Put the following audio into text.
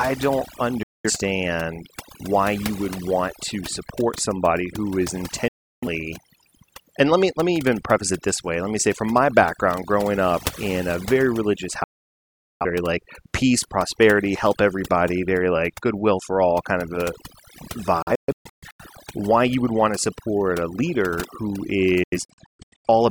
I don't understand why you would want to support somebody who is intentionally and let me let me even preface it this way. Let me say from my background growing up in a very religious very like peace, prosperity, help everybody, very like goodwill for all kind of a vibe. Why you would want to support a leader who is all